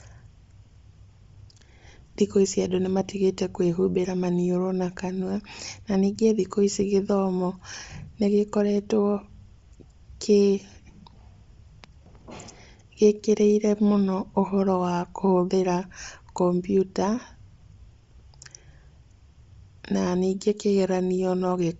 thikũ ici andũ nimatigĩte kwĩhumbĩra maniũrũ na kanua. Na nyingĩ thikũ-ici gĩthomo, nigĩkoretwo gĩkĩrĩire mũno ũhoro wa kũhũthĩra kompyuta, na nyingĩ kĩgeranio no